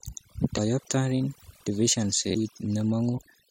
Tetrahydrobiopterin deficiency orit nemong'u